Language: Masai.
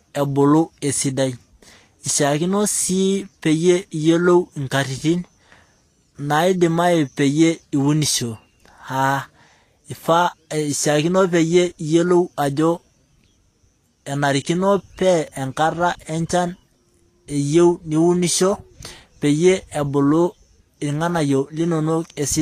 atubulu esidai, ishakino sii niyiolo nkatitin nitumoki per iunisho, ifaa niyiolou ajo enarikino pa enkata enchan eyieu niunisho, peyie ebulu ilnganayio linono